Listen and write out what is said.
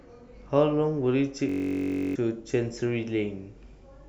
How Long Will IT Take to Chancery Lane